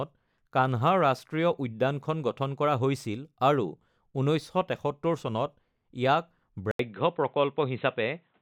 কানহা ৰাষ্ট্ৰীয় উদ্যানখন গঠন কৰা হৈছিল আৰু ১৯৭৩ চনত ইয়াক ব্যাঘ্ৰ প্ৰকল্প হিচাপে